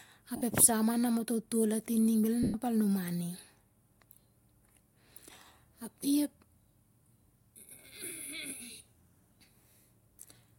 ep sa ma na mato to'l ati hel inap al auman i- api-ep